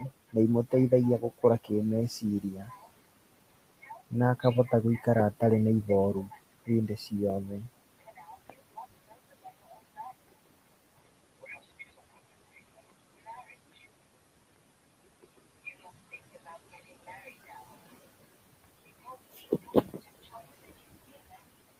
nĩ imũteithagia gũkũra kĩmeciria na akabota gũikara atarĩ na ibooru hĩndĩ ciothe.